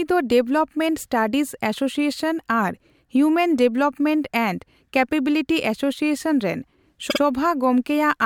ᱫᱚ development studies association ᱟᱨ human development and capability association ᱨᱮᱱ ᱥᱚᱵᱷᱟᱜᱚᱝᱠᱮᱭᱟᱜ